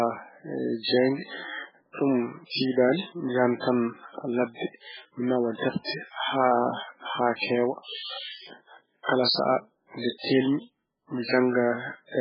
jeeynge, ɗum tiɗaani. Mi yahan tan ladde mi nawa defte haa heewa kala sahaa nde teel-mi, mi jannga